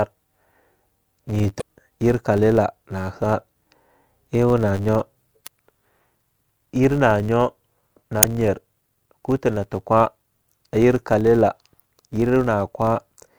nyethan, yerkalil, nakha, einwu nanyo, yernanyo, nanyar, kuta nate kwa, ayer kalela, yerwaha nakwa,